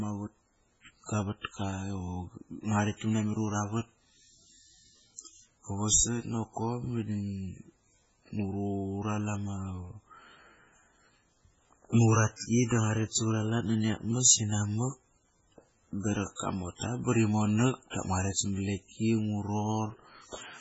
vatka. Ngua rakt giam namet ura vat, vasat nokop. Ngu ral ama uratki da ngua ret savar alat nani atmas inamak berak gua mota bari monak dap ngua ret samat lekti ngu ror.